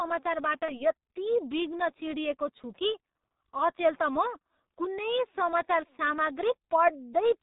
समाचारबाट यति बिघ्न चिढिएको छु कि अचेल त म कुनै समाचार सामग्री पढ्दै